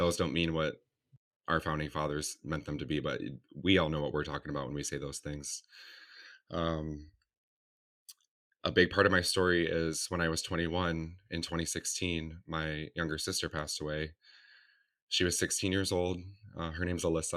those don't mean what our founding fathers meant them to be, but we all know what we're talking about when we say those things. Um, a big part of my story is when I was 21 in 2016, my younger sister passed away. She was 16 years old. Uh, her name's Alyssa,